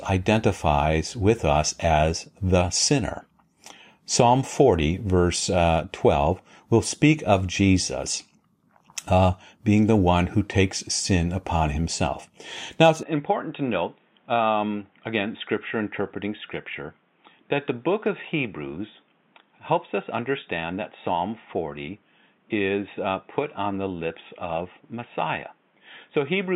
identifies with us as the sinner. Psalm 40, verse uh, 12, will speak of Jesus uh, being the one who takes sin upon himself. Now, it's important to note, um, again, Scripture interpreting Scripture, that the book of Hebrews helps us understand that Psalm 40 is uh, put on the lips of Messiah. So Hebrews